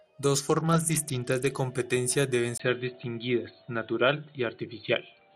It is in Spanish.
Dos formas distintas de competencia deben ser distinguidas: natural y artificial.